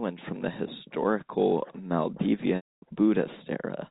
ruins from the historical Maldivian Buddhist era.